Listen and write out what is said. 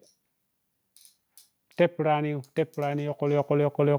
tepirani teppirani yokhol, yokhol, yokhol